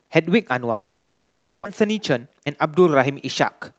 Hedwig Anuar Anthony Chen and Abdul Rahim Ishak